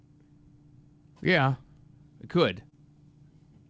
Yeah, it could.